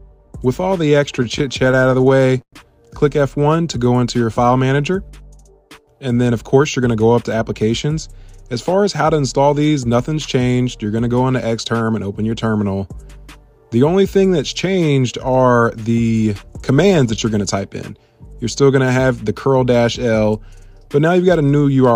With all the extra chit chat out of the way, click F1 to go into your file manager. And then of course you're gonna go up to applications. As far as how to install these, nothing's changed. You're gonna go into Xterm and open your terminal. The only thing that's changed are the commands that you're gonna type in. You're still gonna have the curl dash L, but now you've got a new